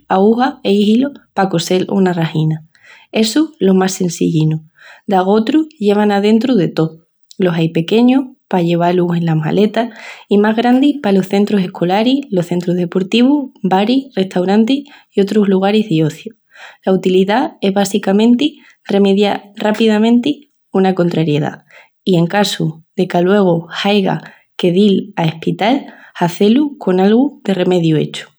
aúja e hilu pa cosel una rajina. Essus los más sencillinus, qu'algotrus llevan adentru de tó. Los ai pequeñus pa llevá-lus enas maletas i más grandis palos centrus escolaris, los centrus deportivus, baris, restaurantis i otrus lugaris d´ociu. La utilidá es basicamenti remedial rapidamenti una contrariedá i, en cassu de qu'aluegu aiga que dil al espital, hazé-lu con algu de remediu hechu.